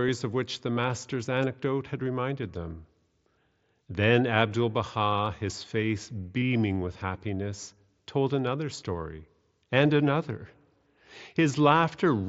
of which the master's anecdote had reminded them. Then Abdul Baha, his face beaming with happiness, told another story and another. His laughter